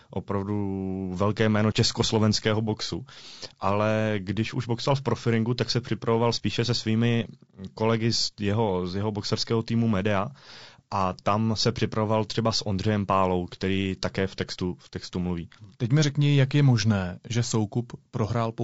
opravdu velké jméno československého boxu. Ale když už boxoval v profiringu, tak se připravoval spíše se svými kolegy z jeho, z jeho boxerského týmu Media a tam se připravoval třeba s Ondřejem Pálou, který také v textu, v textu mluví. Teď mi řekni, jak je možné, že Soukup prohrál